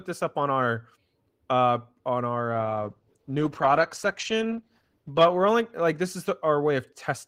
this up on our uh, on our uh, new product section." but we're only like this is the, our way of testing